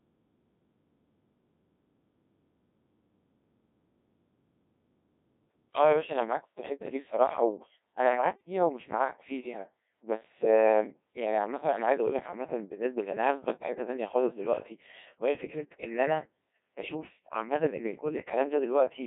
اه يا باشا انا معاك في الحته دي الصراحه وانا معاك فيها ومش معاك فيها بس آه، يعني عامه انا عايز اقول لك عامه بالنسبه لان انا هاخدك في حته تانية خالص دلوقتي وهي فكره ان انا بشوف عامة ان كل الكلام ده دلوقتي